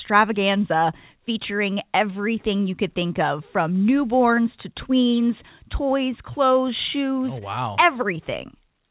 extravaganza featuring everything you could think of from newborns to tweens, toys, clothes, shoes, oh, wow. everything.